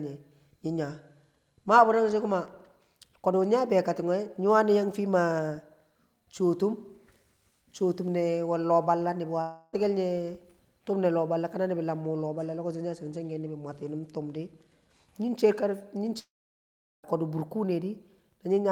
nye, nyi nya mabu nangshi kodu ny a be katting nyi wani̱ yan a cho tum wal loh balla ni bi wani kel nye tum le loh balla ka ni̱bi̱ yan mu loh balla di lokoci wu nyi a shenge shenge ni̱bi̱ mwati nyi̱ num tumdi nyi̱ she̱r kar num kodu burkune di na nying ya